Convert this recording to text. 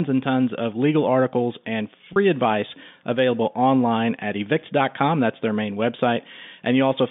and tons of legal articles and free advice available online at evict.com. That's their main website. And you also